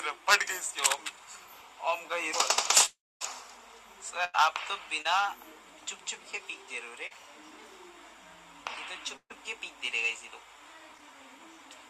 पट गई इसके मम्मी फॉर्म का ये सर आप तो बिना चुप चुप के पीक दे रहे ये तो चुप चुप के पीक दे रहे इसी तो